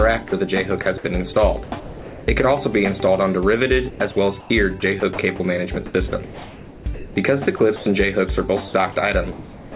or after the J-Hook has been installed. It can also be installed onto riveted as well as tiered J-Hook cable management systems. Because the clips and J-Hooks are both stocked items,